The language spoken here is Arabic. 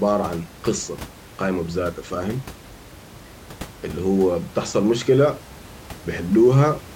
عبارة عن قصة قائمة بذاتها فاهم اللي هو بتحصل مشكلة بحلوها